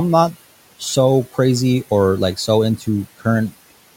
I'm not so crazy or like so into current